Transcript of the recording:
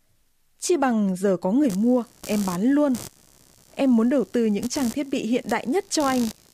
Chi bằng giờ có người mua, em bán luôn. Em muốn đầu tư những trang thiết bị hiện đại nhất cho anh.